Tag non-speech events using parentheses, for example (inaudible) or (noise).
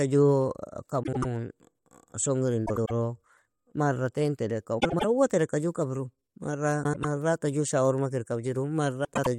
ju (hesitation) kammun shongirin doro, marrateen terka marra uwo tereka ju kabru, marra marrata ju shawurma kir kabjiru, marrata